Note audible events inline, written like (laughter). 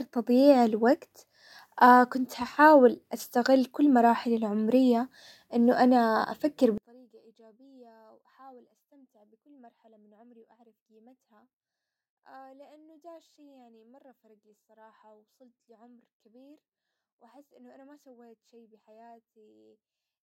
تضييع الوقت، (hesitation) كنت ححاول استغل كل مراحلي العمرية، انه انا افكر بطريقة ايجابية واحاول استمتع بكل مرحلة من عمري واعرف قيمتها، (hesitation) لانه دا الشي يعني مرة فرق الصراحة، وصلت لعمر كبير واحس انه انا ما سويت شيء بحياتي